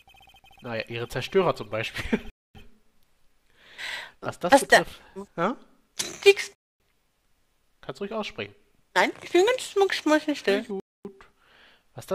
Naja, ihre Zerstörer zum Beispiel. Was das Was betrifft. Da? Nix. Kannst ruhig aussprechen. Nein, ich bin ganz schmuckschmuckstill. Sehr gut. Was das